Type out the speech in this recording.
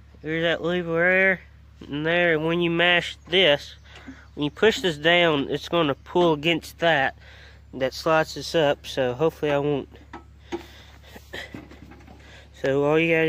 There's that lever there, and there, and when you mash this, when you push this down, it's going to pull against that, that slides this up, so hopefully I won't. So all you gotta